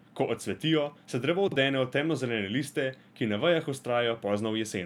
Ko odcvetijo, se drevo odene v temnozelene liste, ki na vejah vztrajajo pozno v jesen.